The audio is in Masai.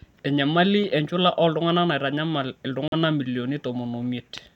Enyamali enchula oltungana naitanyamal iltungana milionini tomon omiet.